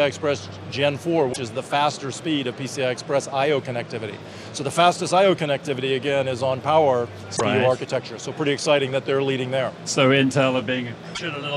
Express Gen 4, is the faster speed of PCI Express I.O. connectivity. So the fastest I.O. connectivity, again, is on Power right. architecture. So pretty exciting that they're leading there. So Intel are being pressured a little